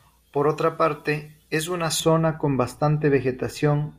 Por otra parte, es una zona con bastante vegetación,